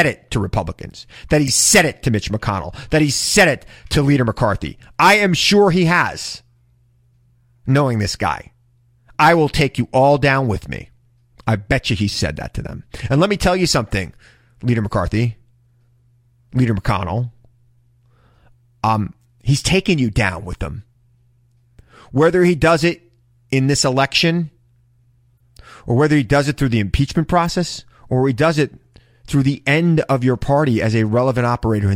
it to Republicans, that he said it to Mitch McConnell, that he said it to Leader McCarthy. I am sure he has. Knowing this guy, I will take you all down with me. I bet you he said that to them. And let me tell you something, Leader McCarthy, Leader McConnell. Um, he's taking you down with them whether he does it in this election, or whether he does it through the impeachment process, or he does it through the end of your party as a relevant operator in